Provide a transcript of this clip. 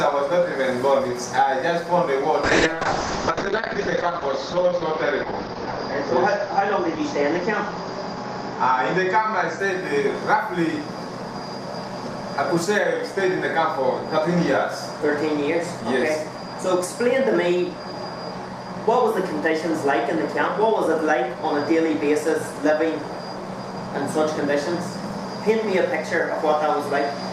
I was not even born, it's, I just found the war there. But the life in the camp was so, so terrible. And so yes. how, how long did you stay in the camp? Uh, in the camp I stayed uh, roughly I could say I stayed in the camp for 13 years. 13 years? Yes. Okay. So explain to me what was the conditions like in the camp? What was it like on a daily basis living in such conditions? Paint me a picture of what that was like.